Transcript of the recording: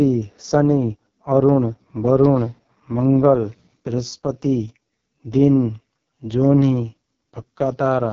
शनी, अरुण, बरुण, मंगल, बृहस्पति, दिन, जोनीः, भक्का, तारा,